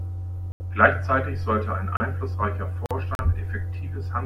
Gleichzeitig sollte ein einflussreicher Vorstand effektives